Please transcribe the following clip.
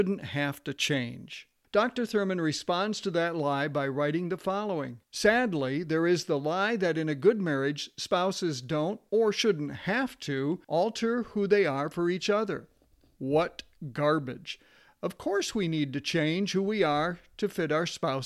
have to change. Dr. Thurman responds to that lie by writing the following Sadly, there is the lie that in a good marriage, spouses don't or shouldn't have to alter who they are for each other. What garbage! Of course, we need to change who we are to fit our spouses